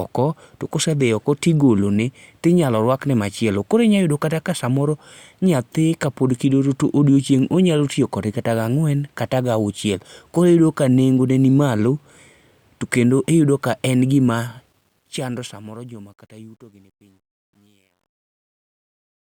oko to ka osedhi oko to igolone to inyalo iruakone machielo. Koro inyalo yudo kata ka samoro nyathi kapod kidoro to odiechieng' onyalo tiyo kode kata gang'wen kata gauchiel koro iyudo ka nengone ni malo kendo iyudo ka en gima samoro chando joma kata yuto gi nimipiny nyiewo.